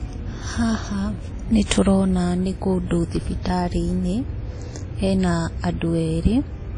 Haha nĩ tũrona nĩ kũndũ thibitarĩ-inĩ hena andũ erĩ